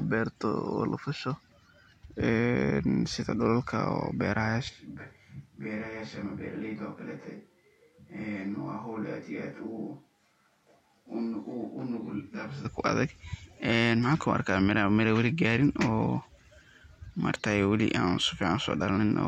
tahay mashruucyo casri ah oo lagu taageerayo beeraleyda yaryar. Mashruucyada noocan oo kale ah waxay muhiim u yihiin